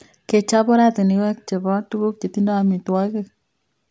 Kechob oratinwek chebo tuguk chetindo amitwogik.